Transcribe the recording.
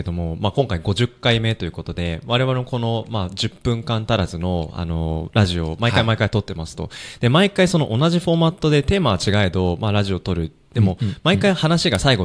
ども、まあ、今回50回目ということで我々のこの、まあ、10分間足らずのあのラジオを毎回毎回撮ってますと、はい、で毎回その同じフォーマットでテーマは違えど、まあ、ラジオを撮るでも毎回話が最後